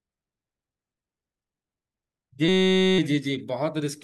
जी जी जी बहुत रिस्की